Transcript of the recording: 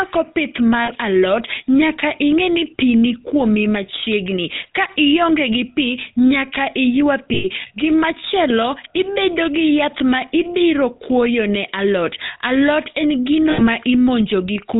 pith mar alot, nyaka ing'e ni pi nikwomi machiegni. Ka ionge gi pi, nyaka iywa pi. Gimachielo, ibedo gi yath ma ibiro kuoyo ne alot, alot en gino ma imonjo gi